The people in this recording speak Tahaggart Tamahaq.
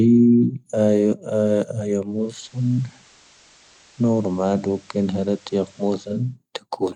ⵢⴰⴳⵉⵍ ⴰⵢⴰⵎ ⵎⵡⵙ. ⵏoⵔⵎⴰⴷ ⵀⵓⴽⵉⵏ ⵀⴰⵔⴰⵜ ⵢⴰⴳⵎⵓⵣⴰⵏ ⴷⴷⴽoⴷ.